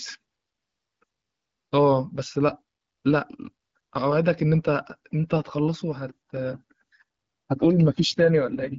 اه بس لا لا اوعدك ان انت انت هتخلصه هت... هتقول مفيش تاني ولا ايه